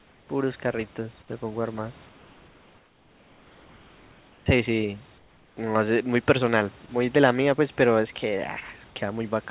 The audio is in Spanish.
puros carritos, me pongo a armar. Sí, sí, no sé, muy personal, muy de la mía, pues, pero es que ah, es- queda muy